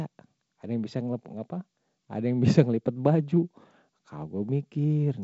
ada yang bisa ngelap ngapa, ada yang bisa ngelipet baju. Kalau gue mikir